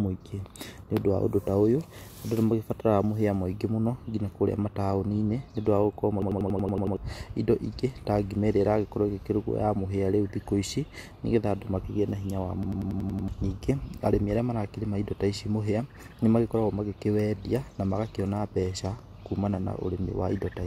mũingĩ. Nĩ ũndũ wa ũndũ ta ũyũ andĩ nĩ magĩbataraga mũhĩa mũingĩ mũno ngina kũrĩa matũni-inĩ nĩ ũndũ wa gũgĩkorwo indo ingĩ ta ngima ĩrĩa ĩragĩkorwo ya mũhĩa rĩu thikũ ici, nĩ getha andũ makĩgie na hinya wa Ningĩ arĩmi arĩa marakĩrĩma indo ta ici mũhĩa nĩ magĩkoragwo magĩkĩwendia na magakĩona mbeca kumana na ũrĩmi wa indo ta